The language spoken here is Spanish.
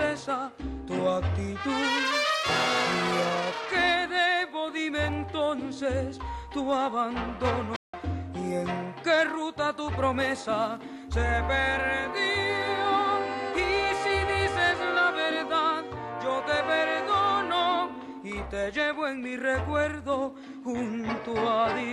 tristeza tu actitud. Y entonces tu abandono y en qué ruta tu promesa se perdió. Y si dices la verdad, yo te perdono y te llevo en mi recuerdo junto a